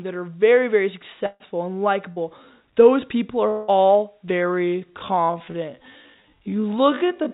that are very, very successful and likable. Those people are all very confident. You look at the